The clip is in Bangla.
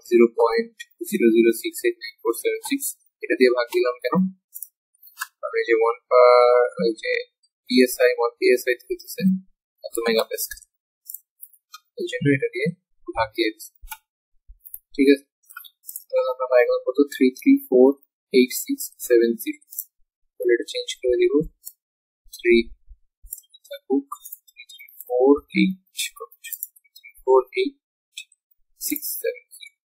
zero point zero zero six eight nine four seven six এটা দিয়ে ভাগ দিলাম কেন কারণ এই যে ওয়ান পার ওই যে পিএসআই ওয়ান পিএসআই থেকে দিচ্ছে এত মেগা প্যাসকেল এই জন্য এটা দিয়ে থাকিস ঠিক আছে তাহলে আমরা পাই গেলাম কত three three four eight six seven six তাহলে এটা চেঞ্জ করে দিব থ্রি থাকুক three three four eight three four eight six seven